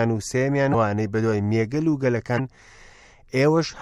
و سێمیان ئەوانەی بەدوای مێگەل و گەلەکاندا ئێوەش